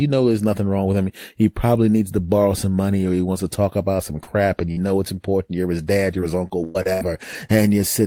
You know there's nothing wrong with him. He probably needs to borrow some money or he wants to talk about some crap and you know it's important. You're his dad, you're his uncle, whatever. And you're sitting